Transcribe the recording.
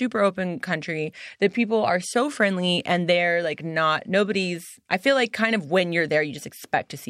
super open country. The people are so friendly and they're like not, nobody's, I feel like kind of when you're there, you just expect to see